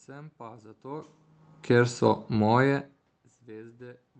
Predvsem pa zato, ker so moje zvezde